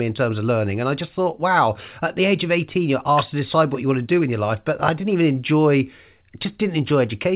me in terms of learning. And I just thought, wow, at the age of 18, you're asked to decide what you want to do in your life, but I didn't even enjoy, just didn't enjoy education